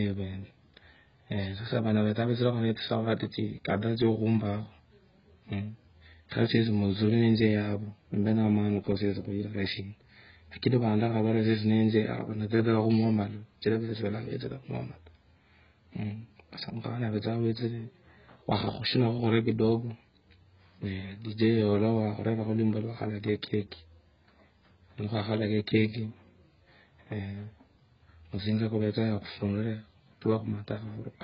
vwene, eeh, sasa vano vavetsa vetsirekho netsisawadi kata tsokhwombakha khasiesi netsie yavo empe na amani kokhuyirakho eshundu, lakini nivandakha vario siesi netsia yavo ndatsa tsa khungwa malalwa, sasa mukhana avetsia witsire khwakhashinalo kidogo, nee, dj alio, nikhusakhakhalaka ekeki, eee, musinga kuvetsanga yao khufungule, khutuwe khumatakho khuli